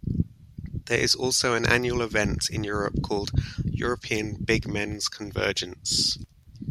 There is also an annual event in Europe called "European Big Men's Convergence".